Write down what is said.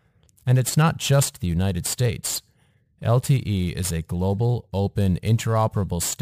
And it's not just the United States. LTE is a global, open, interoperable